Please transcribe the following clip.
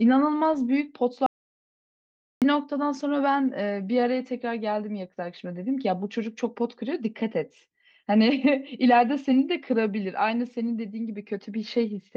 İnanılmaz büyük potlar bir noktadan sonra ben e, bir araya tekrar geldim yakın arkadaşıma dedim ki ya bu çocuk çok pot kırıyor dikkat et. Hani ileride seni de kırabilir. Aynı senin dediğin gibi kötü bir şey